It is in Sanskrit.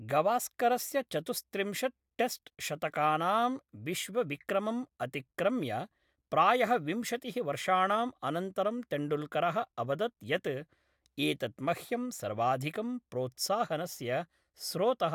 गवास्करस्य चतुस्त्रिंशत् टेस्ट् शतकानां विश्वविक्रमम् अतिक्रम्य प्रायः विंशतिः वर्षाणाम् अनन्तरं तेण्डुल्करः अवदत् यत्, एतत् मह्यं सर्वाधिकं प्रोत्साहनस्य स्रोतः